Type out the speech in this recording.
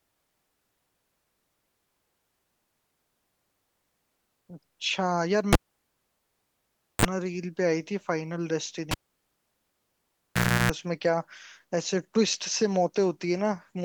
अच्छा यार मैं ना रील पे आई थी फाइनल डेस्टिनेशन उसमें क्या ऐसे ट्विस्ट से मौतें होती है ना